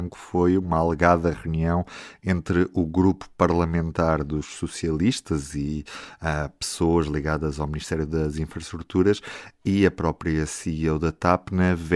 foi uma alegada reunião entre o grupo parlamentar dos socialistas e uh, pessoas ligadas ao Ministério das Infraestruturas e a própria CEO da TAP na